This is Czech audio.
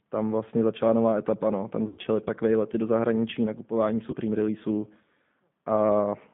tam vlastně začala nová etapa. No. Tam začaly pak vejlety do zahraničí, nakupování Supreme releaseů a